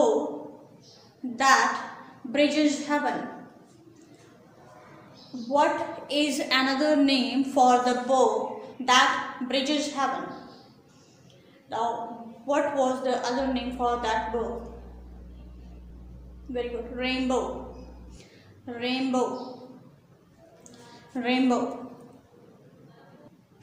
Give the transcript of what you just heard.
bow that bridges heaven. What is another name for the bow that bridges heaven? Now, what was the other name for that bow? Very good. Rainbow. Rainbow. Rainbow.